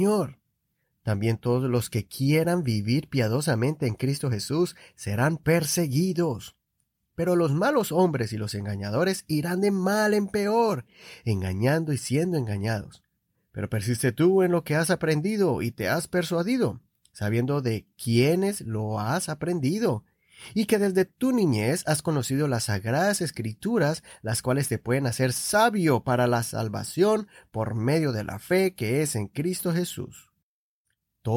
Señor también todos los que quieran vivir piadosamente en Cristo Jesús serán perseguidos. Pero los malos hombres y los engañadores irán de mal en peor, engañando y siendo engañados. Pero persiste tú en lo que has aprendido y te has persuadido, sabiendo de quiénes lo has aprendido, y que desde tu niñez has conocido las sagradas escrituras, las cuales te pueden hacer sabio para la salvación por medio de la fe que es en Cristo Jesús.